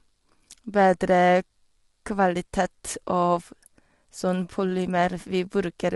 bedre kvalitet av sånn polymer vi bruker